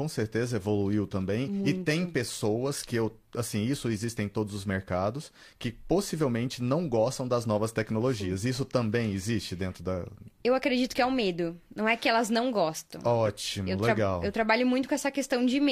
com certeza evoluiu também. Muito. E tem pessoas que eu. Assim, isso existe em todos os mercados, que possivelmente não gostam das novas tecnologias. Sim. Isso também existe dentro da. Eu acredito que é o um medo. Não é que elas não gostam. Ótimo, eu legal. Eu trabalho muito com essa questão de